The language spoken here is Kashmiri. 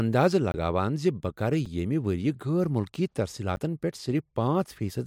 اندازٕ لگاوان زِ بہٕ کرٕ ییمہِ ورۍیہِ غیر مٗلکی ترسیلاتن پیٹھ صرف پانژھ فی صد